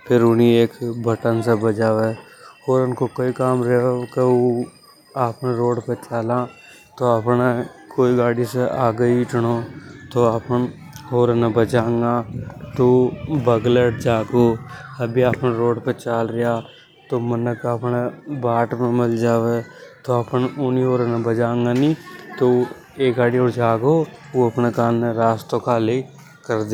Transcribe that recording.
फेर ऊनिय बटन से बजावे। हॉर्न को कई कम रेवे के आफ़न रोड पे चाला तो कोई गाड़ी से आगे हिटणो। तो आफ़न हॉर्न ये बजाअंगा तो ऊ बगले हट जागो। बाट में मल जावे रास्तों खाली कर